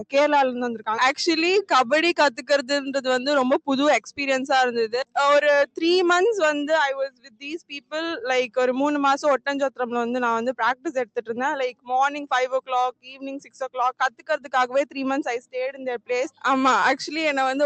கேரளாலேருந்து வந்திருக்காங்க ஆக்சுவலி கபடி கற்றுக்கிறதுன்றது வந்து ரொம்ப புது எக்ஸ்பீரியன்ஸாக இருந்தது ஒரு த்ரீ மந்த்ஸ் வந்து I was with these people like ஒரு மூணு மாதம் ஒட்டஞ்சத்திரமில் வந்து நான் வந்து ப்ராக்டிஸ் எடுத்துகிட்டு இருந்தேன் like morning five o'clock evening six o'clock கற்றுக்கிறதுக்காகவே three months I stayed in there place ஆமாம் ஆக்சுவலி என்னை வந்து